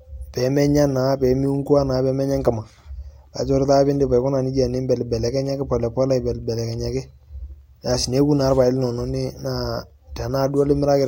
pemenya naa pimiunkua pemenya enkima. Ore taa pidip aikuna nejia, nibelbelekenyaki polepole aibelbelekenyaki. Asi neoku taa irpaek linonok, tenaa duo limirakita